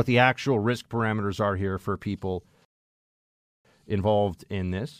the actual risk parameters are here for people involved in this.